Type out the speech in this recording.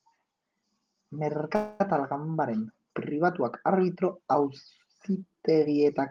Merkatal ganbaren pribatuak arbitro auzitegietako